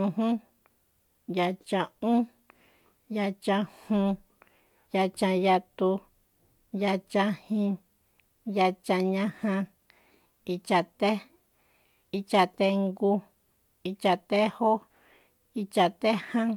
yachan'ún yachanjun yachanyatu yachanñaja ichaté ichatengu ichatejó ichatejan